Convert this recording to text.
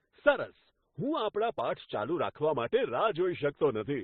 સરસ! હું આપણા પાઠ ચાલુ રાખવા માટે રાહ જોઈ શકતો નથી.